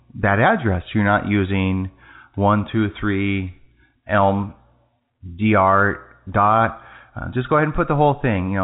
that address. You're not using 123 Elm DR dot. Uh, just go ahead and put the whole thing. You